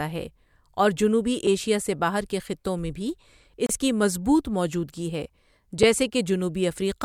ہے، اور جنوبی ایشیا سے باہر کے خطوں میں بھی اس کی مضبوط موجودگی ہے، جیسے کہ جنوبی افریقہ